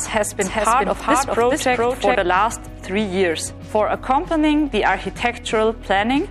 has been part of this project for the last three years for accompanying the architectural planning